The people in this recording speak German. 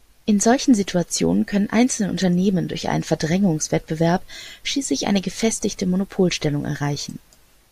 In solchen Situationen können einzelne Unternehmen durch einen Verdrängungswettbewerb schließlich eine gefestigte Monopolstellung erreichen.